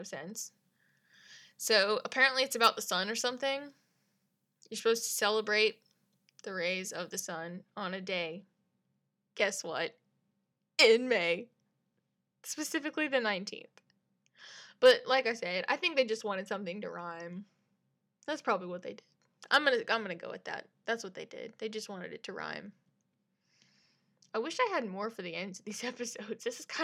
sense. So apparently it's about the sun or something. You're supposed to celebrate the rays of the sun on a day. Guess what? In May. Specifically the 19th. But like I said, I think they just wanted something to rhyme. That's probably what they did. I'm going to I'm going to go with that. That's what they did. They just wanted it to rhyme. I wish I had more for the ends of these episodes. This is kind